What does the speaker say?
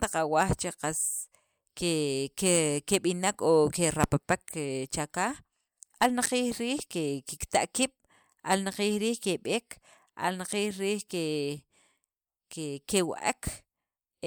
taq awaaj che qas keb'inek o keraapap cha kaaj alnaqiil riij kikta' kiib', alnaqiil riij ke wa'ek